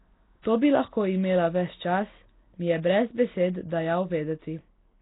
To bi lahko imela ves čas, mi je brez besed dajal vedeti.